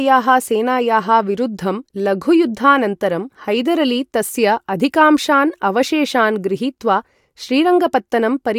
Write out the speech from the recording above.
सेनायाः विरुद्धं लघुयुद्धानन्तरं, हैदर् अली तस्य अधिकांशान् अवशेषान् गृहीत्वा, श्रीरङ्गपत्तनं